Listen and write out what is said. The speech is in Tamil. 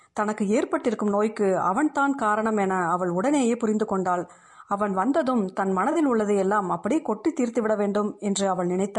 தனக்கு ஏற்பட்டிருக்கும் நோய்க்கு அவன்தான் காரணம் என அவள் உடனேயே புரிந்து கொண்டாள் அவன் வந்ததும் தன் மனதில் உள்ளதை எல்லாம் அப்படியே கொட்டி தீர்த்துவிட வேண்டும் என்று அவள் நினைத்தாள்